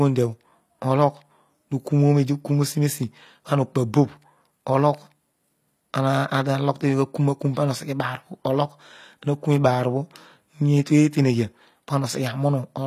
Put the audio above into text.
kondia bwo ology tokua oiseedi pana ogbo a bobk blogh oghuis oghure mir he tue teneghia obegmanunu